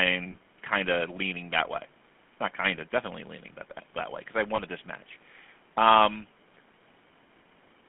kind kind of leaning that way, not kind of, definitely leaning that that, that way because I wanted this match. Um,